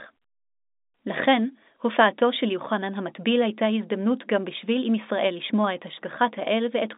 לכן, הופעתו של יוחנן המטביל הייתה הזדמנות גם בשביל עם ישראל לשמוע את השגחת האל ואת